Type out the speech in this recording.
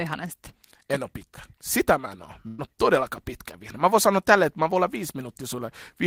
pitkävihanen sitten? En ole pitkä. Sitä mä en ole. Mä en ole todellakaan pitkä vihane. Mä voin sanoa tälle, että mä voin olla viisi minuuttia sulle